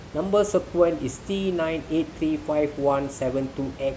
number sequence is T nine eight three five one seven two X